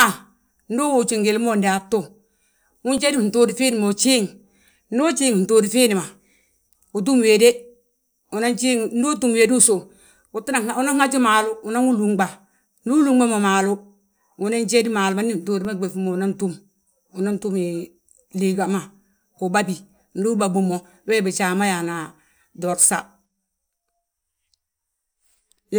ma. Ndi uwuuji ngili ma daatu, unjédi fntuudi fiindi ma ujiŋ, ndu ujiiŋ fntuudi fiindi ma, utúm wéde, unan jiiŋ. Ndu utúm wédi usów, unan haji maalu unan wi lunɓa, ndu ulunɓa mo maalu, unan jédi maalu ma. Ndi fntuudi ma ɓéŧ mo unan túm, unan túm liiga ma, uɓabi,. Ndu uɓabi mo wee bijaa ma yaana doorsa, he